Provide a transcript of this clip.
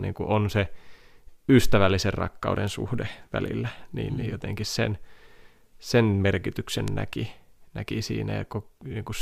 niin kuin on se ystävällisen rakkauden suhde välillä, niin, niin mm. jotenkin sen, sen merkityksen näki, näki siinä ja ko, niin kuin